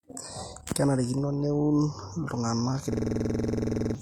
kenarikino neun iltung'anak